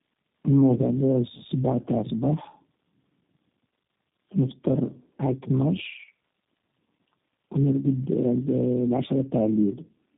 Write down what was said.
نوض على السبعة انتاع الصباح، نفطر على الطناش، و نرقد على العشرة تاع الليل.